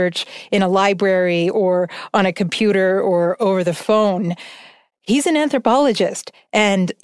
in a library or on a computer or over the phone. He's an anthropologist and